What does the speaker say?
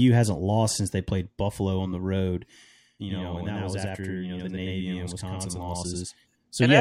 hasn't lost since they played Buffalo on the road. You know, and that was after you know the Navy and Wisconsin losses. So and yeah,